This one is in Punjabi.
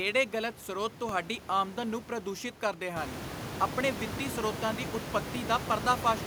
ਕਿਹੜੇ ਗਲਤ ਸਰੋਤ ਤੁਹਾਡੀ ਆਮਦਨ ਨੂੰ ਪ੍ਰਦੂਸ਼ਿਤ ਕਰਦੇ ਹਨ? ਆਪਣੇ ਵਿੱਤੀ ਸਰੋਤਾਂ ਦੀ ਉਤਪਤੀ ਦਾ ਪਰਦਾਫਾਸ਼